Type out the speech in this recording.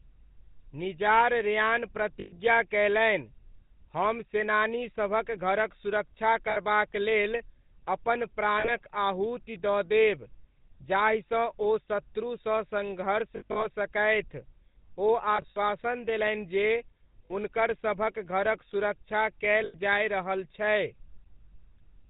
Nizar Rayyan प्रतिज्ञा कयलनि, 'हम सेनानीसभक घरक सुरक्षा करबाक लेल अपन प्राणक आहुति दऽ देब, जाहिसँ ओ शत्रुसँ सँघर्ष कऽ सकथि, ओ आश्वासन देलनि जे हुनकर सभक घरक सुरक्षा कयल जाय रहल छै।